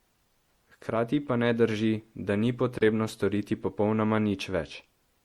Hkrati pa ne drži, da ni potrebno storiti popolnoma nič več.